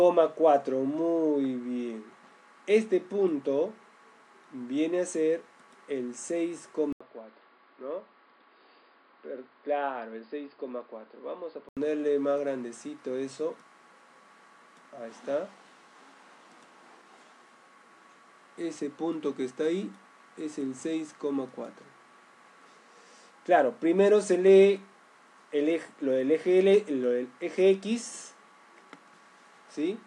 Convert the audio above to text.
6,4. Muy bien. Este punto viene a ser el 6,4, ¿no? Pero, claro, el 6,4. Vamos a ponerle más grandecito eso. Ahí está. Ese punto que está ahí es el 6,4. Claro, primero se lee el lo del eje L, lo del eje X ¿sí?